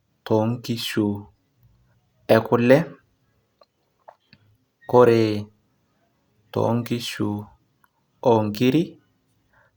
too nkishu ekule, ore too nkishu oonkiri,